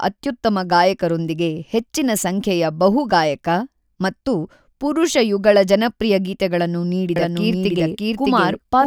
ಅತ್ಯುತ್ತಮ ಗಾಯಕರೊಂದಿಗೆ ಹೆಚ್ಚಿನ ಸಂಖ್ಯೆಯ ಬಹು-ಗಾಯಕ ಮತ್ತು ಪುರುಷ-ಯುಗಳ ಜನಪ್ರಿಯ ಗೀತೆಗಳನ್ನು ನೀಡಿದ ಕೀರ್ತಿಗೆ ಕುಮಾರ್